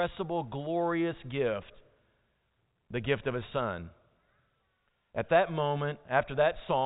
glorious gift the gift of His Son. At that moment, after that